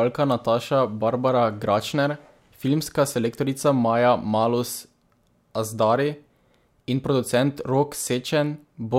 igralka Nataša Barbara Gračner, filmska selektorica Maja Malus Azhdari in producent Rok Sečen, bo